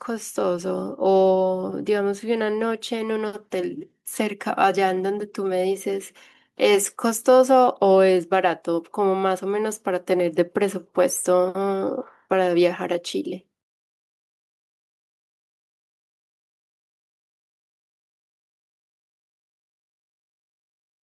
costoso o digamos que una noche en un hotel cerca, allá en donde tú me dices, ¿es costoso o es barato? Como más o menos para tener de presupuesto ah, para viajar a Chile.